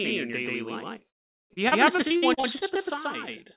see in your daily life. If you happen to see one, just step aside.